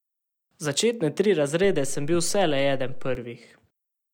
Začetne tri razrede sem bil vselej eden prvih.